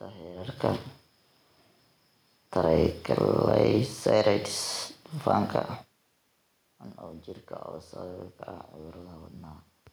heerarka triglycerides, dufanka xun ee jirka oo sababi kara cudurrada wadnaha.